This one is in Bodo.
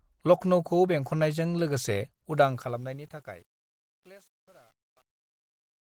लखनऊखौ बेंखननायजों लोगोसे उदां खालामनायनि थाखाय क्लेस्पफोरा बान्था होजादोंमोन।